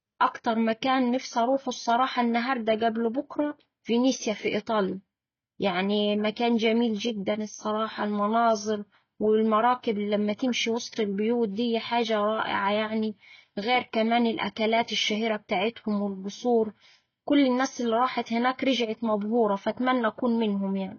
أكتر مكان نفسي أروحه الصراحة النهارده قبل بكرة فنيسيا في إيطاليا يعني مكان جميل جدا الصراحة يعني المناظر والمراكب اللي أما تمشي وسط البيوت ديه. حاجة رائعة يعني. غير كمان الأكلات الشهيرة بتاعتهم والقصور. كل الناس اللي راحت هناك رجعت مبهورة، فأتمنى أكون منهم يعني.